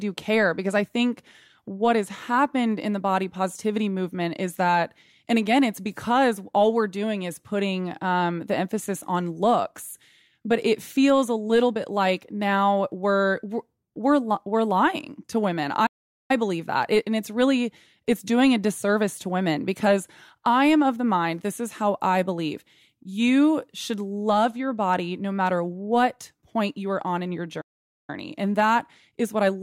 do care, because I think what has happened in the body positivity movement is that, and again, it's because all we're doing is putting um, the emphasis on looks, but it feels a little bit like now we're, we're we're li- we're lying to women. I believe that, it, and it's really it's doing a disservice to women because I am of the mind. This is how I believe. You should love your body no matter what point you are on in your journey, and that is what I